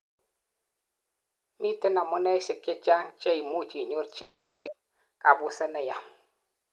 miten amuneisiek chechang cheimuch inyorchigei kabuset neyaa